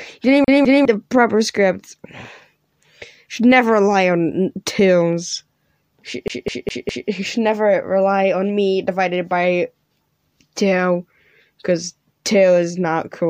even the proper script. should never rely on tools. You should never rely on me divided by two because two is not